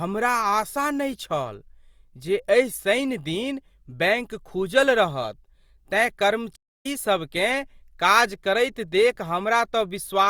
हमरा आशा नहि छल जे एहि शनि दिन बैंक खुजल रहत तेँ कर्मचारीसभकेँ काज करैत देखि हमरा तँ विश्वासे